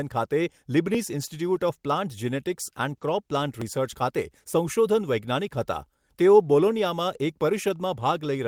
ખાતે Leibniz Institute of Plant Genetics and Crop Plant Research ખાતે સંશોધન વૈજ્ઞાનિક હતા, તેઓ બોલોન્યામાં એક પરિષદમાં ભાગ લઈ